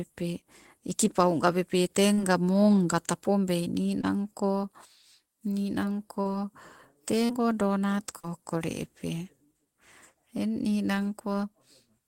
bepe, ikipau gawepe tenga moonga, tapobei ninank, ninanko, tego donatko kole epe. Eng ninanko